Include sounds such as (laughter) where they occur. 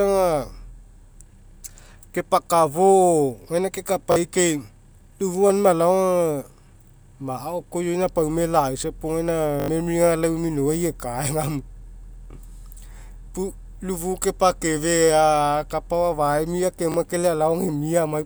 aga kepakafo'o gaina kekapaikai lau ifu aunimai alao aga ma'a okoiaina pauma ela'aisa puo gama memory aga lau minougai ekaega moia (laughs) lau ufu kepakefe a kapao afaemia keoma kai lai alao aga emia amai